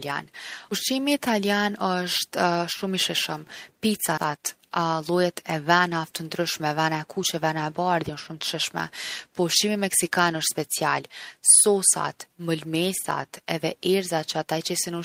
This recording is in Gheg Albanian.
Italian. Ushqimi Italian osht shumë i shishëm, picat, pastat, llojet e venave t’ndryshme, vena e kuqe, vena e bardhë jon shumë t’shishme. Po ushqimi meksikan osht special. Sosat, mëlmesat, erëzat që ata i qesin